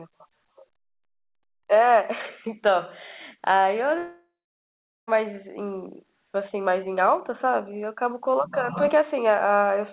É, então. Aí às mais em, tipo assim, mais em alta, sabe? E eu acabo colocando. Porque assim, a, a- eu